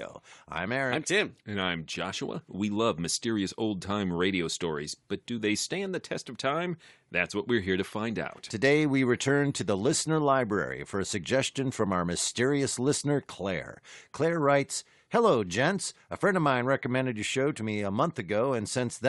I'm Aaron. I'm Tim. And I'm Joshua. We love mysterious old time radio stories, but do they stand the test of time? That's what we're here to find out. Today, we return to the listener library for a suggestion from our mysterious listener, Clare. Clare writes, Hello, gents. A friend of mine recommended your show to me a month ago, and since